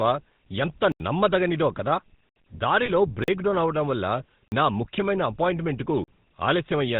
ఎంత నమ్మదగనిదో కదా! దారిలో బ్రేకుడౌన్ అవడంవల్ల నా ముఖ్యమైన అపాయింట్మెంట్కు ఆలస్యం అయ్యాను!